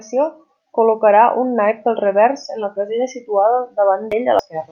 col·locarà un naip pel revers en la casella situada davant d'ell a esquerra.